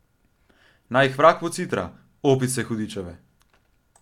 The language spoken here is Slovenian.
Naj jih vrag pocitra, opice hudičeve.